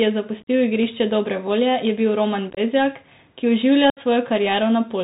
je zapustil igrišče dobre volje, je bil Roman Bezjak, ki oživlja svojo kariero na